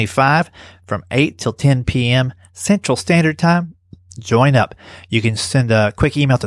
25 from 8 till 10 p.m. Central Standard Time, join up. You can send a quick email to